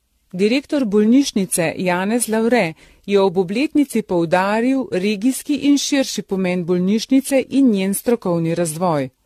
Direktor bolnišnice Janez Lavre je ob obletnici poudaril regijski in širši pomen bolnišnice in njen strokovni razvoj.